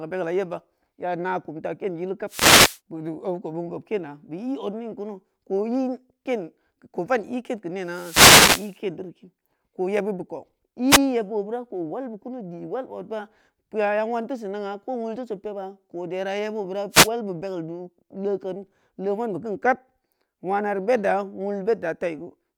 keu begeula bay a na kum ta keen yilu kab o beun kou beun bob keen nu beu i oning kunu kooh i keen keu kooh van i keen keu nena ne i kenderi keun kooh yebeud be kou i yeb o beura kooh wal beu kunu di wal odba kpou a won teu sin nang’a ko wul teu sin peba kooh dera ye bora wal beu bogeul duu lee kean lee wan beu ken kad wana rib edda wul bedda tai gu